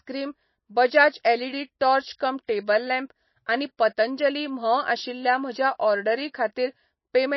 ice cream, Bajaj LED torch cum table lamp आनी पतंजली म्होंव आशिल्ल्या म्हज्या ऑर्डरी खातीर पेमेंट